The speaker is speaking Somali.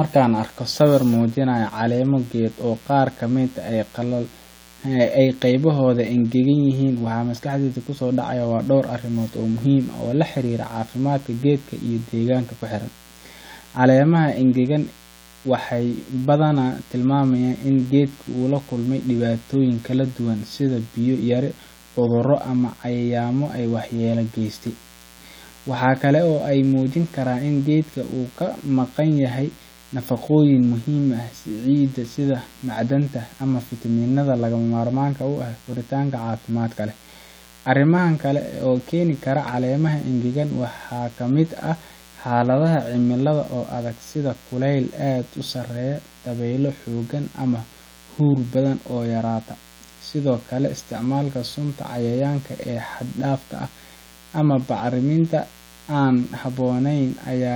Marka aan arko sawir muujinaya caleemo geed oo qaar ka mid ah qaybahoodu engegan yihiin, waxa maskaxdayda ku soo dhacaya dhowr arrimood oo muhiim ah oo la xiriira caafimaadka geedka iyo deegaanka ku xeeran. Caleemaha engegan waxay badanaa tilmaamayaan in geedka uu la kulmay dhibaatooyin kala duwan sida biyo yari, cudurro, ama cayayaanno waxyeelo geystay. Waxa kale oo ay muujin karaan in geedka uu ka maqan yahay nafaqooyinka muhiimka ah ee ciidda, sida macdanta ama fitamiinada lagama maarmaanka u ah koritaanka caafimaadka leh. Arrimaha kale ee keeni kara caleemaha engegan waxaa ka mid ah xaaladaha cimilada oo adag, sida kulayl aad u sarreeya, dabeylo xooggan, ama huur badan oo yaraata. Sidoo kale, isticmaalka sunta cayayaanka ee xad dhaafka ah ama bacriminta aan habboonayn